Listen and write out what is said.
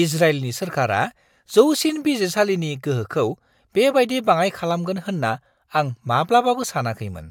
इजराइलनि सोरखारा जौसिन बिजिरसालिनि गोहोखौ बेबायदि बाङाइ खालामगोन होनना आं माब्लाबाबो सानाखैमोन!